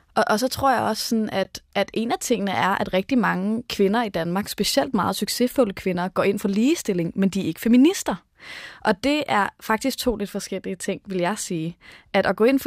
og, og så tror jeg også, sådan, at, at en af tingene er, at rigtig mange kvinder i Danmark, specielt meget succesfulde kvinder, går ind for ligestilling, men de er ikke feminister. Og det er faktisk to lidt forskellige ting, vil jeg sige. At at gå ind for